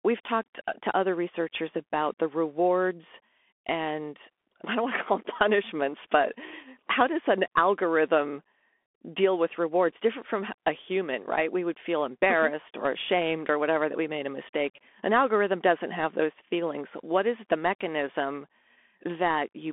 We've talked uh, to other researchers about the rewards and I don't want to call it punishments, but how does an algorithm deal with rewards different from a human, right? We would feel mm-hmm. embarrassed or ashamed or whatever that we made a mistake. An algorithm doesn't have those feelings. What is the mechanism that you